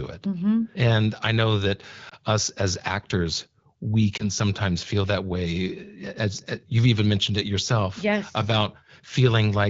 it. Mm-hmm. And I know that us as actors actors we can sometimes feel that way as, as, uh, you've even mentioned it yourself yes about feeling like